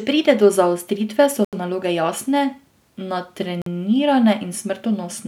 pride do zaostritve so naloge jasne, natrenirane in smrtonosne.